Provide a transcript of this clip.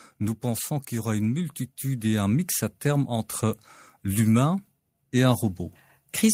Nous pensons qu'il y aura une multitude et un mix à terme entre l'humain et un robot. Chris,